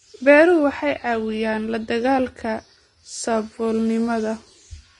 Beeruhu waxay caawiyaan la dagaalanka saboolnimada.